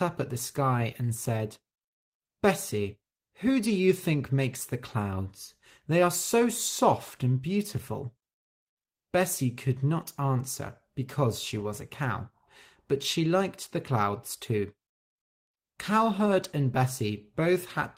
up at the sky and said, Bessie, who do you think makes the clouds? They are so soft and beautiful. Bessie could not answer because she was a cow, but she liked the clouds too. Cowherd and Bessie both had